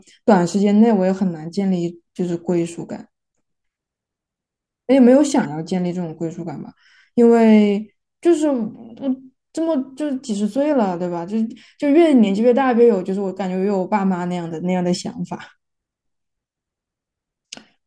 短时间内我也很难建立就是归属感。也没有想要建立这种归属感吧，因为就是我这么就几十岁了，对吧？就就越年纪越大，越有就是我感觉越有我爸妈那样的那样的想法，